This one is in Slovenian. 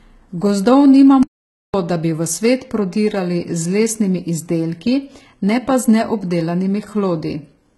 Gozdov nimamo da bi v svet prodirali z lesnimi izdelki, ne pa z neobdelanimi hlodi.